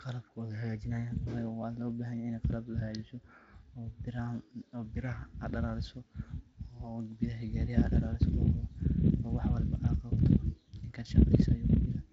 qhalb wahakajenayeen wa lo bahanyahay lahakajeeyoh oo beeraha oo beera dalalisoh oo ketha hoosi dalalisoh oo wax walba AA Qawatoh wayo ninkan